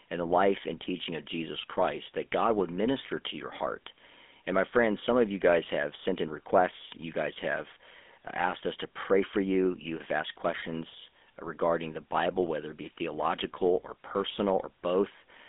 in the life and teaching of Jesus Christ, that God would minister to your heart. And my friends, some of you guys have sent in requests. You guys have uh, asked us to pray for you. You have asked questions regarding the Bible, whether it be theological or personal or both.